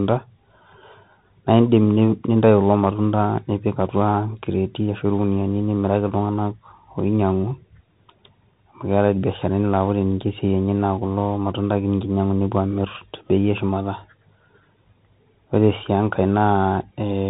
na idim nintayu kulo matunda nipik atua nkireeti ashu irkuniyiani nimiraki iltung'anak oinyang'u, keetae irbiasharani la ore nye esiai enye naa kulo matunda akenye inyang'u nepuo amir tebei eshumata. Ore si enkae naa